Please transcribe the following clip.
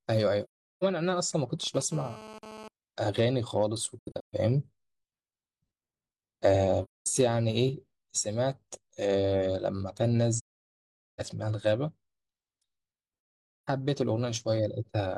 ايوه ايوه عموما انا اصلا ما كنتش بسمع اغاني خالص وكده فاهم آه بس يعني ايه سمعت آه لما كان نزل اسمها الغابه حبيت الاغنيه شويه لقيتها